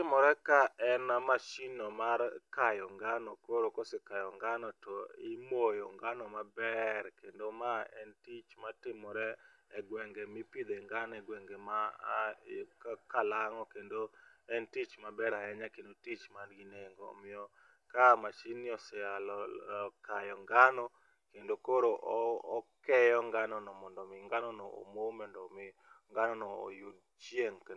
ka en mashinno mar kayo ngano, koro kosekayo ngano timoyo ngano maber kendo ma en tich matimore e gwenge mipidhe ngano e gwenge ma kalang'o kendo en tich maber ahinya kendo tich manigi nengo. Omiyo ka mashinni osea kayo ngano kendo koro okeyo nganono mondo omi nganono omo mondo omi nganono oyud chieng' kendo